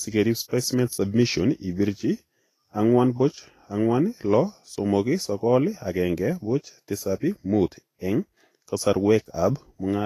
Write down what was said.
Asikeriib specimen submission ibirchi 404 639 1075 eng' kasorwek ab mung'areet